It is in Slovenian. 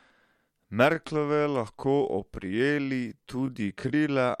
Merklove lahko oprijeli tudi krila